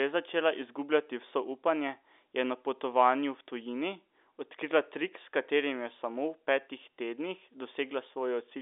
začela izgubljati vso upanje je na potovanju v tujini odkrila trik s katerim je v samo petih tednih dosegla svojo